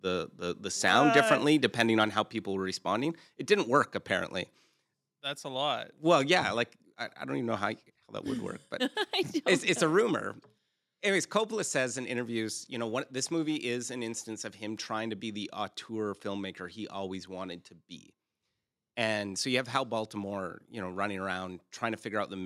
the the, the sound what? differently depending on how people were responding. It didn't work apparently. That's a lot. Well, yeah, like I, I don't even know how how that would work, but it's, it's a rumor. Anyways, Coppola says in interviews, you know, what, this movie is an instance of him trying to be the auteur filmmaker he always wanted to be. And so you have Hal Baltimore, you know, running around trying to figure out the